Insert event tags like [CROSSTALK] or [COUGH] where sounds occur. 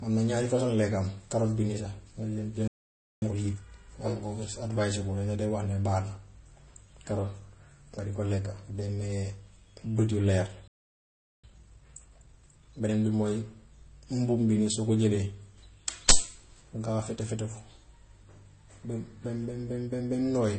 am na ñaari façon lekkam, karoot bi nii sax nga jënd ko nga yëy [NOISE] moom moom c'est advisible dañ la dee wax ne baax na, karoot nga di ko lekka day maye bët yu leer. Beneen bi mooy mbuum bi nii soo ko jëlee [NOISE] nga fete fete ko ba mu ba mu ba mu nooy